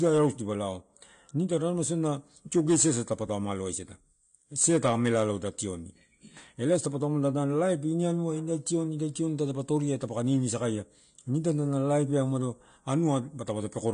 dai dipa lao, nida tio, gesi asa daputo amalo aisada ta amela aloda tioni elae asa dapato amaloa, nalo laip iai umado anua peko